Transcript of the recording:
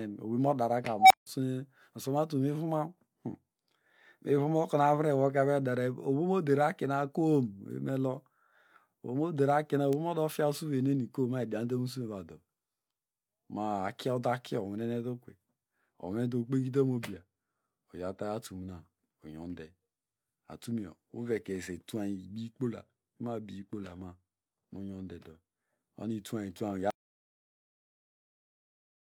owey modaraka mosi usom atum ivuma ñbu ivim okunu inavrewo medare melo ovomoderakina kom? Melo ovomo derakina kom? Uda fya usivenenu ma odiande ma- a dọ akiyo owunete okiwey umode ma okpekite mobiya uyawte atuma uyonde atumuyo uveke ibose twayu ibi- ikpola maku bi- i- ikpola oho nu uyonde dọ uyawte